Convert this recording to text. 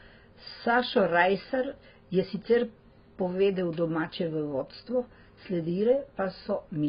Sašo Rajsar je sicer povedel domače v vodstvo, sledile pa so